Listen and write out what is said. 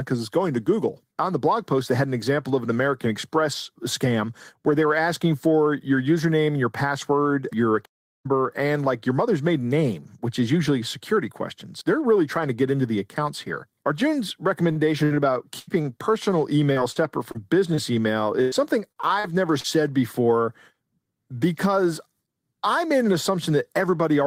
because it's going to Google. On the blog post, they had an example of an American Express scam where they were asking for your username, your password, your account number, and like your mother's maiden name, which is usually security questions. They're really trying to get into the accounts here. Arjun's recommendation about keeping personal email separate from business email is something I've never said before because I made an assumption that everybody